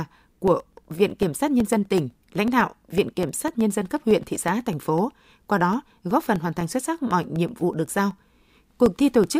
của Viện Kiểm sát Nhân dân tỉnh, lãnh đạo Viện Kiểm sát Nhân dân cấp huyện, thị xã, thành phố, qua đó góp phần hoàn thành xuất sắc mọi nhiệm vụ được giao. Cuộc thi tổ chức